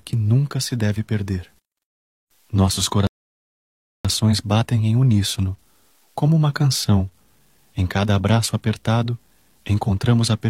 que nunca se deve perder. Nossos corações batem em uníssono, como uma canção. Em cada abraço apertado, encontramos a